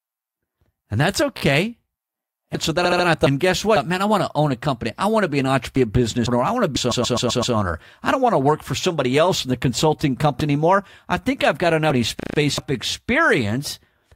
And that's okay. And guess what? So then I thought, man, I want to own a company. I want to be an entrepreneur. I want to be a business owner. I don't want to work for somebody else in the consulting company space anymore. I think I've got enough experience.